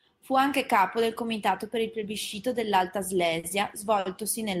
Fu anche capo del comitato per il Plebiscito dell'Alta Slesia svoltosi nella